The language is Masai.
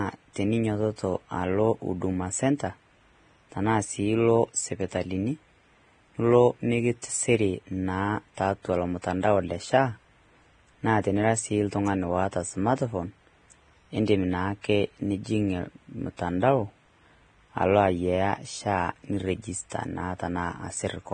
eninyototo alo huduma centre tena sii loo sipitalini ilo mikitisiri naa tiatua ilo mtandao lenye le SHA naa tenira oltung'ani otaa smart phone indim naake nijing' mtandao alo ayiaya SHA niregister naa ashu asir